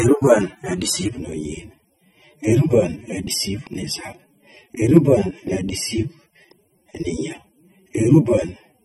nagh. erubal naoisibh nodin erubal